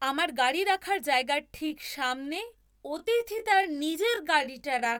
আমার গাড়ি রাখার জায়গার ঠিক সামনে অতিথি তার নিজের গাড়িটা